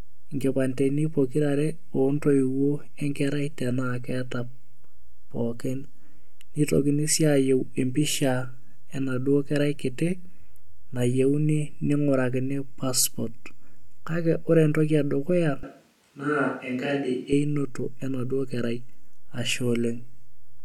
nkipandeni pookira ontoiwuo enkerai tanaa keeta pookin nitokini si ayieu empisha enaduo kerai kiti nayieuni ningurakini passport kake ore entoki edukuya na enkadi einoto enaduo kerai